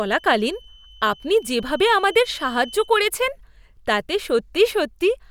চলাকালীন আপনি যেভাবে আমাদের সাহায্য করেছেন তাতে সত্যি সত্যিই